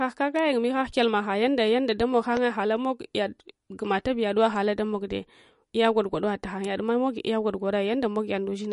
hagh kaga yayung mihagna kyalmaagha yanda yanda damoghanye analamog yad gumatas yanda haladamogde iya gorgwadowa tahangyama mogi lya gwargw dowad yan da mogyad nda ushinad